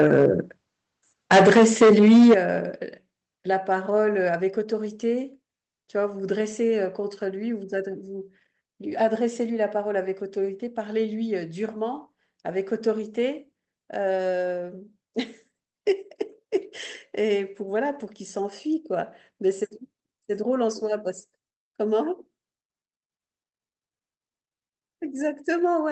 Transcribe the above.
adressez-lui euh, la parole avec autorité. Tu vois, vous vous dressez euh, contre lui, vous, adre- vous lui- adressez-lui la parole avec autorité, parlez-lui euh, durement, avec autorité. euh, Et pour, voilà, pour qu'il s'enfuit, quoi. Mais c'est c'est drôle en soi, parce que... Comment? Exactement,